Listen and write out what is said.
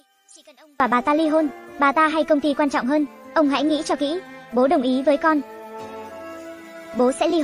chỉ cần ông và bà ta ly hôn, bà ta hay công ty quan trọng hơn, ông hãy nghĩ cho kỹ, bố đồng ý với con. Bố sẽ ly